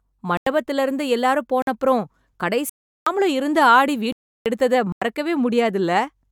மண்டபத்துலயிருந்து எல்லாரும் போனப்பறம், கடைசியா நாமளா இருந்து ஆடி, எடுத்தத மறக்கவே முடியாதுல.